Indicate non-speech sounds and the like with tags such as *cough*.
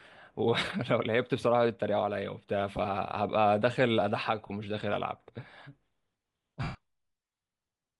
*laughs* ولو لعبت بصراحة يتريقوا عليا وبتاع فهبقى داخل اضحك ومش داخل العب